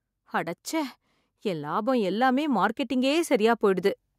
அடச்சே. என் லாபம் எல்லாமே மார்க்கெட்டிங்கே சரியா போயிடுது.